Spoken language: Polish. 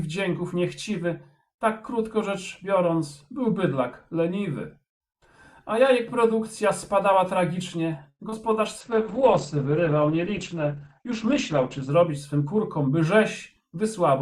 wdzięków niechciwy, tak krótko rzecz biorąc, był bydlak leniwy a jajek produkcja spadała tragicznie. Gospodarz swe włosy wyrywał nieliczne. Już myślał, czy zrobić swym kurkom, by rzeź wysłabo